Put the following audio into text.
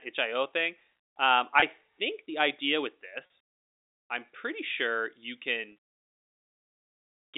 HIO thing. Um, I think the idea with this, I'm pretty sure you can